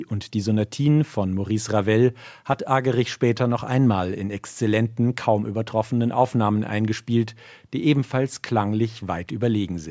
und die Sonatinen von Maurice Ravel hat Agerich später noch einmal in exzellenten, kaum übertroffenen Aufnahmen eingespielt, die ebenfalls klanglich weit überlegen